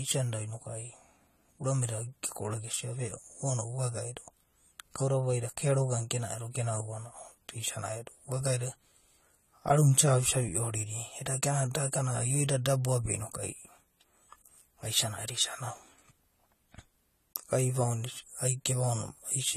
isa nida noku ai urame da ge ko’ore gesia. veo onove, uva gaido, kau da vaida kaiaro ganai gena dedo genauva ounanai da isa naedo, uva gaidono arunai isa ava isa vio rida, eda gana, eda gana i’o idada eda bua be noku ai isa naedo isa nau, noku ai iva onoda, ai gevaono mai gesia